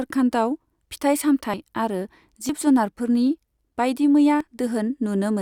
झारखन्डआव फिथाइ सामथाइ आरो जिब जुनारफोरनि बायदिमैया दोहोन नुनो